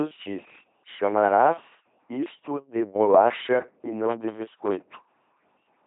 disse, chamarás isto de bolacha e não de biscoito!